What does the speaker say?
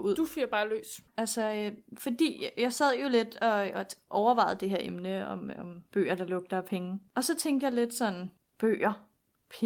ud. du fyrer bare løs. Altså, øh, fordi jeg sad jo lidt og, og overvejede det her emne om, om bøger, der lugter af penge. Og så tænkte jeg lidt sådan, bøger,